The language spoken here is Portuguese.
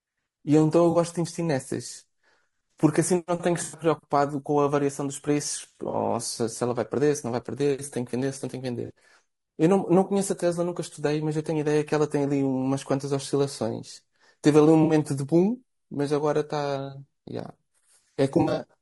E eu, então eu gosto de investir nessas. Porque assim não tenho que preocupado com a variação dos preços, ou se, se ela vai perder, se não vai perder, se tem que vender, se não tem que vender. Eu não, não conheço a Tesla, nunca estudei, mas eu tenho a ideia que ela tem ali umas quantas oscilações. Teve ali um momento de boom, mas agora está. Yeah. É como a.